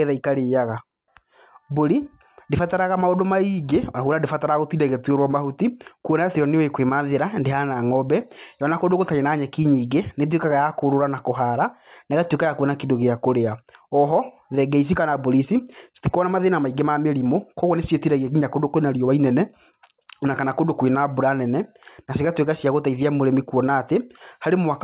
nĩgetha ikarĩaga. Mbũri ndĩbataraga maũndũ maingĩ ndĩbataraga gũtinda ĩgĩtwĩrwo mahuti, kuona atĩ yo nĩ yũĩ kwĩmathĩra ndĩhana ng'ombe. Yo ona kũndũ gũtarĩ na nyeki nyingĩ nĩ ĩtuĩkaga ya kũũrũra na kũhara na ĩgatuĩka ya kuona kĩndũ gĩa kũrĩa. O ho thenge ici kana mbũrĩ ici, citikoragwo na mathĩna maingĩ ma mĩrimũ koguo nĩ ciĩtiragia nginya kũndũ kwĩna riũa inene ona kana kũndũ kwĩna mbura nene. Na cigatuĩka cia gũteithia mũrĩmi kuona atĩ, harĩ mwaka